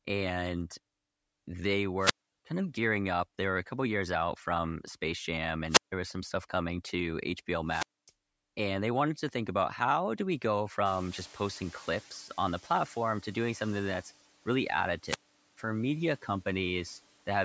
And they were kind of gearing up. They were a couple years out from Space Jam, there was some stuff coming to HBO And they wanted to think about how do we go from just posting clips on the platform to doing something that's really additive. For media companies that have